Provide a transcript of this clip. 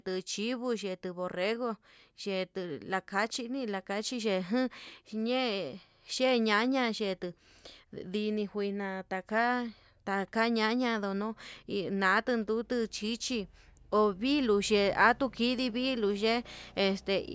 chivo xhete borrego xhetu lakachi ni'i lakachi yeján ñe'e, xheñaña xhetuu ndini nguina taka taka ñaña ndono ndatu nutu chichi, ho viluu ye'e atukidii viluu ye'e este